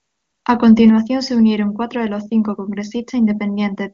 A continuación se unieron cuatro de los cinco congresistas independientes